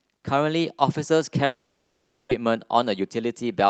currently officers carry equipment on a utility belt